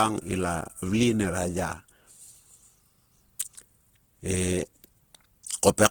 ila vle nera ya. He kop